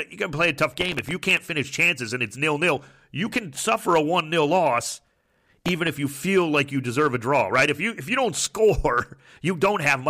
you're gonna play a tough game if you can't finish chances and it's nil nil. You can suffer a one 0 loss, even if you feel like you deserve a draw, right? If you if you don't score, you don't have